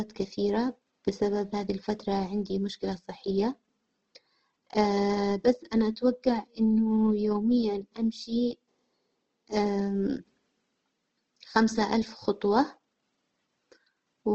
كثيرة بسبب هذي الفترة عندي مشكلة صحية بس أنا أتوجع إنه يوميا أمشي خمسة ألف خطوة